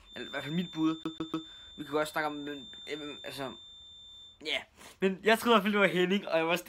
Eller i hvert fald mit bud. Vi kunne godt snakke om, men, øh, altså, Ja, yeah. men jeg troede i hvert fald, det var Henning, og jeg var